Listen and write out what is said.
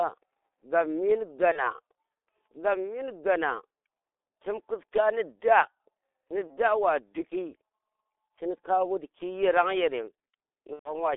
ɓa gammin gona gammin gana cham kiska ni da, ni da wa du̱ki chin ko wutki yarem, moghom wa